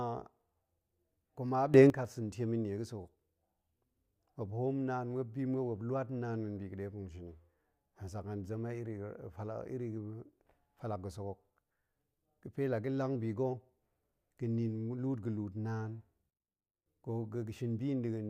kuma muop nɗe nong kat santiem yi nnie ga̱sek hok muop hoom naan muop bi muop muop wat naan nɗa̱a̱n bi ya̱ɗe muop nong shin yi hen zak hen zem a iri fallak ga̱sek hok, ga̱pe laga̱ lang biga̱ ga̱nin luut ga̱ luut naan, ga̱ ga̱shin bi nɗa̱a̱n